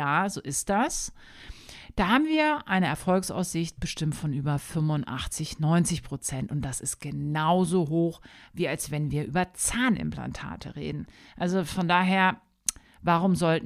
ja, so ist das. Da haben wir eine Erfolgsaussicht bestimmt von über 85, 90 Prozent. Und das ist genauso hoch, wie als wenn wir über Zahnimplantate reden. Also von daher, warum sollten